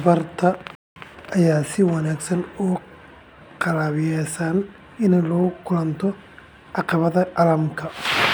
bartay ayaa si wanaagsan ugu qalabaysan inay la kulanto caqabadaha caalamka.